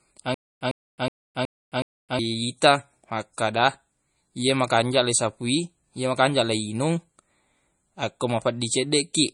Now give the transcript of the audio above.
leiita makkada ye makanjaq leisafui ye makanjaq leiyinung akko mafeddi ceddeq kiq